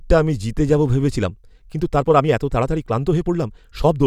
সেটটা আমি জিতে যাবো ভেবেছিলাম, কিন্তু তারপর আমি এত তাড়াতাড়ি ক্লান্ত হয়ে পড়লাম! সব দোষ